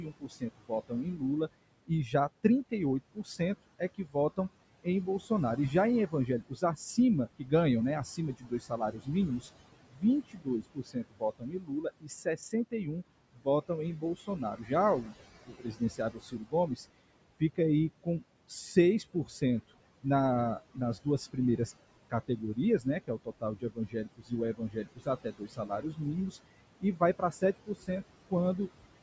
41% votam em Lula e já 38% é que votam em Bolsonaro. E já em evangélicos acima, que ganham, né, acima de dois salários mínimos, 22% votam em Lula e 61% votam em Bolsonaro. Já o o presidenciável Ciro Gomes, fica aí com 6% na, nas duas primeiras categorias, né, que é o total de evangélicos e o evangélicos até dois salários mínimos, e vai para 7% quando